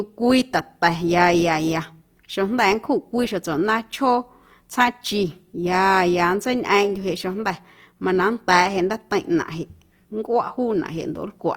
cwii ta̱ta̱ yayaya xeⁿjnda̱ nncjuꞌ cwii xjotsuaꞌnaaⁿ chjoo tsjaaⁿꞌchi ya ya nntseiñꞌeeⁿꞌndyuꞌ jeꞌ xeⁿjnda̱ mana nda̱a̱ꞌ jeꞌ ndaateiⁿ ꞌnaⁿꞌ jeꞌ nncꞌuaꞌ juunaꞌ jeꞌ ndoꞌ nlcwaꞌ